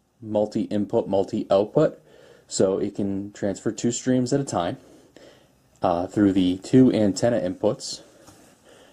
multi input, multi output, so it can transfer two streams at a time uh, through the two antenna inputs.